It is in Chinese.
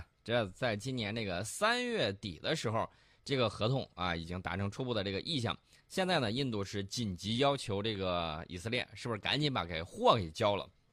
这在今年这个三月底的时候，这个合同啊已经达成初步的这个意向。现在呢，印度是紧急要求这个以色列，是不是赶紧把给货给交了？